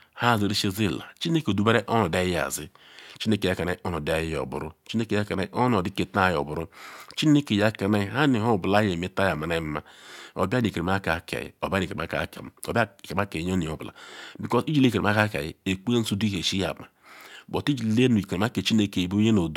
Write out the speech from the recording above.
nha zirisi zila chineke yodubera kpo onodeyi nyoburu chineke yakani kpo onodi ke taan nyo buru chineke yakana nha nunha obula aya metaa yoburu nyamani nma obia ma ikerima aka keyi obia ikerima akakem obia ma ikerima aka ne nye nu nye obula because ijile ikerima akakeyi ekwesi duhesi akpa but jile nu ike rima aka ke chineke bu nye nu